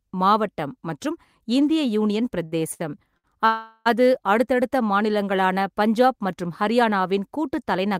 மாவட்டம் மற்றும் இந்திய யூனியன் பிரதேசம், அது அடுத்தடுத்த மாநிலங்களான பஞ்சாப் மற்றும் ஹரியானாவின் கூட்டுத்